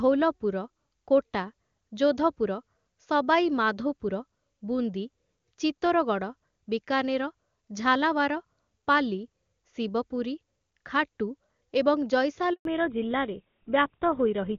ଧୌଲପୁର, କୋଟା, ଜୋଧପୁର, ସବାଇ ମାଧୋପୁର, ବୁନ୍ଦୀ, ଚିତ୍ତୋରଗଡ଼, ବିକାନେର, ଝାଲାୱାର, ପାଲି, ଶିବପୁରୀ, ଖାଟୂ ଏବଂ ଜୈସାଲମେର ଜିଲ୍ଲାରେ ବ୍ୟାପ୍ତ ହୋଇରହିଛି